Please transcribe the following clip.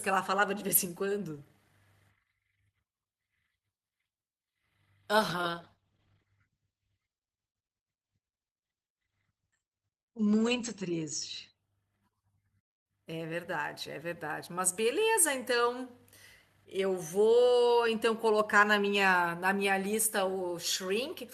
que ela falava de vez em quando? Aham. Muito triste. É verdade, é verdade. Mas beleza, então. Eu vou então colocar na minha, na minha lista o Shrink.